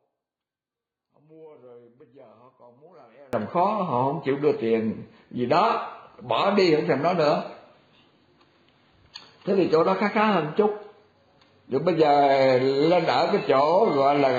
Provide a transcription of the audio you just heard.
họ mua rồi bây giờ họ còn muốn làm e làm khó họ không chịu đưa tiền gì đó bỏ đi không thèm nói nữa thế thì chỗ đó khá khá hơn chút rồi bây giờ lên ở cái chỗ gọi là